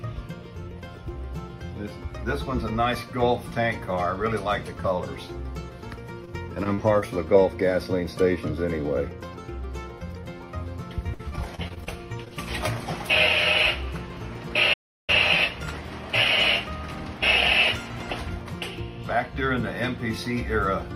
This, this one's a nice Gulf tank car. I really like the colors. And I'm partial to Gulf gasoline stations anyway. MPC era,